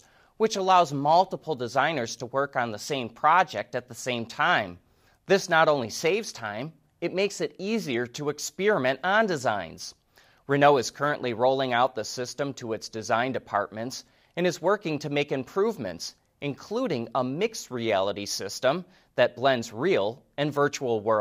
which allows multiple designers to work on the same project at the same time. This not only saves time, it makes it easier to experiment on designs. Renault is currently rolling out the system to its design departments and is working to make improvements, including a mixed reality system that blends real and virtual